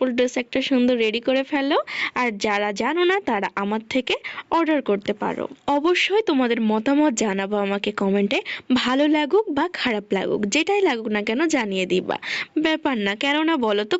dress একটা সুন্দর ready করে ফেলো আর যারা যারা জানো না তারা আমার থেকে অর্ডার করতে পারো অবশ্যই তোমাদের মতামত জানাবো আমাকে কমেন্টে ভালো লাগুক বা খারাপ লাগুক যেটাই লাগুক না কেন জানিয়ে দিবা ব্যাপার না কেননা বলো তো